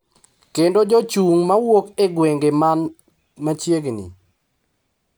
Kendo jochung’ ma wuok e gwenge man machiegni